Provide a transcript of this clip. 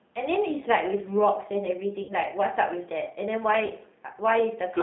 and then is like with rock sand anything like what's up with that and then why why is the